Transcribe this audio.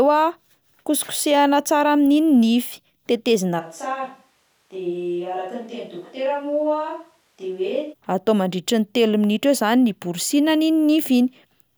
eo a kosokosehana tsara amin'iny ny nify, tetezina tsara, de araka ny tenin'ny dokotera moa de hoe atao mandritry ny telo minitra eo zany ny ibirosiana an'iny nify iny